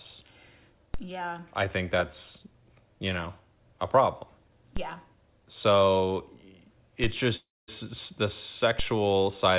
else. Yeah. I think that's, you know, a problem. Yeah. So it's just this the sexual side